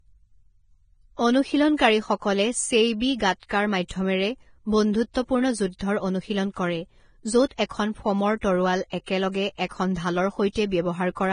অনুশীলনকাৰীসকলে চেইবি গাটকাৰ মাধ্য়মেৰে বন্ধুত্বপূৰ্ণ যুদ্ধৰ অনুশীলন কৰে য'ত এখন ফ'মৰ তৰোৱাল একেলগে এখন ঢালৰ সৈতে ব্যৱহাৰ কৰা